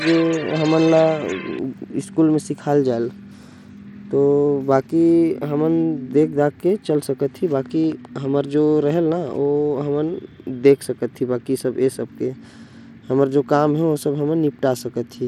केकरो बर काम नही करथे।